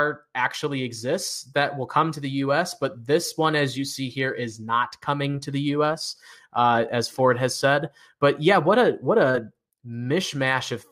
actually exists that will come to the U.S. But this one, as you see here, is not coming to the U.S. Uh, as Ford has said. But yeah, what a what a mishmash of